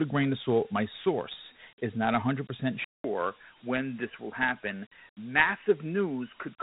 a grain of salt. My source is not 100% sure when this will happen. Massive news could